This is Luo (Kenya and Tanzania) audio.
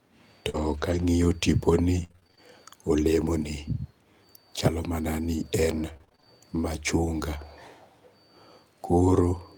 To kang'iyo tipo ni, olemo ni chalo mana ni en machunga. Koro